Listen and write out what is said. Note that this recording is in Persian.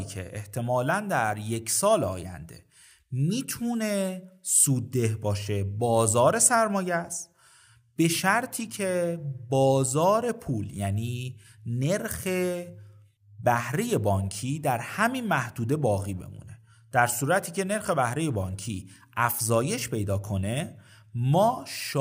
که احتمالا در یک سال آینده میتونه سودده باشه بازار سرمایه است به شرطی که بازار پول یعنی نرخ بهره بانکی در همین محدوده باقی بمونه در صورتی که نرخ بهره بانکی افزایش پیدا کنه ما